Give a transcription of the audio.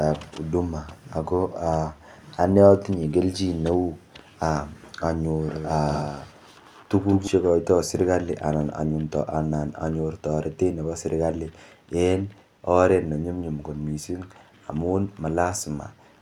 ap huduma ako ane atinye kelchin neu anyor tuguchu cheikoiytoi serikali anan anyor toretet nepo serikali en oret ne nyum nyum kot mising amun malazima